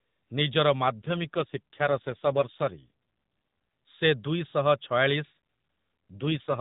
ନିଜର ମାଧ୍ୟମିକ ଶିକ୍ଷାର ଶେଷ ବର୍ଷରେ ସେ ଦୁଇଶହ ଛୟାଳିଶ, ଦୁଇଶହ